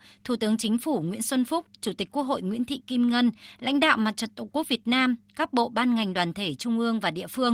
Thủ tướng Chính phủ Nguyễn Xuân Phúc, Chủ tịch Quốc hội Nguyễn Thị Kim Ngân, lãnh đạo Mặt trận Tổ quốc Việt Nam, các bộ ban ngành đoàn thể trung ương và địa phương,